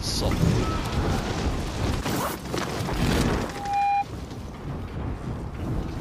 Something.